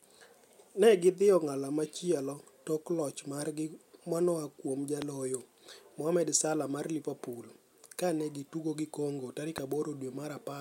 negi dhi e ong'ala machielo tok loch margi manoa kuom jaloyo Mohamed Salah mar Liverpool kane gi tugo gi Congo tarik 8 dwe mar apar.